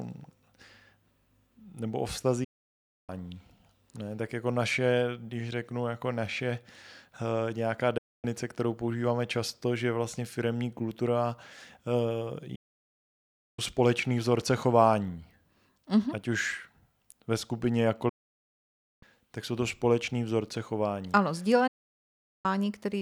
nebo o vztazích chování. Ne? Tak jako naše, když řeknu jako naše Eh, nějaká definice, kterou používáme často, že vlastně firemní kultura eh, společný vzorce chování. Mm-hmm. Ať už ve skupině jakkoliv tak jsou to společný vzorce chování. Ano, sdílený chování, který